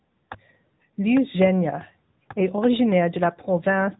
Liu Zhenya est originaire de la province